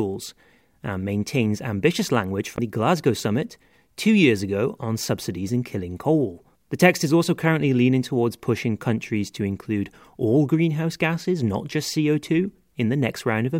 fuels and maintains ambitious language the Glasgow summit two years ago on subsidies in killing coal. The text is also currently leaning towards pushing countries to include all greenhouse gases, not just CO2, in the next round of